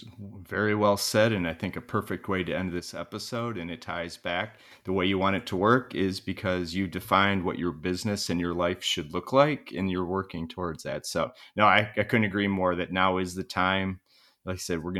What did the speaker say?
very well said, and I think a perfect way to end this episode. And it ties back the way you want it to work is because you defined what your business and your life should look like, and you're working towards that. So, no, I, I couldn't agree more that now is the time like I said, we're going